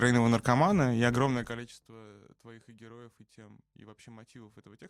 героинового наркомана, и огромное количество твоих и героев, и тем, и вообще мотивов этого